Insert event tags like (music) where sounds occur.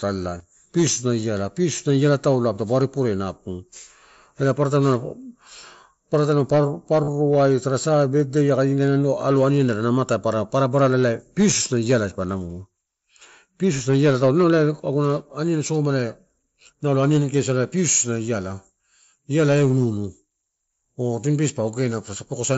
elai. Pisu ana iala taulo apu taupe ari purena apuku, ela paparataim nalo parruai tara sa birthday aka inialo alu aniani ada amauti, papara barala pisu isi na iola dipa naonuu. Pisu isi na iala taulo, inau aguna aniani soma ela aniani gesiai ela pisu isina iala. Iala eh unu unu (hesitation) tin fish pa ogenu aka pa sakopososaina